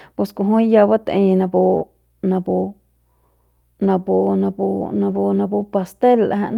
pus kujui ya batei napu napu napu napu napu napu pastel l'eje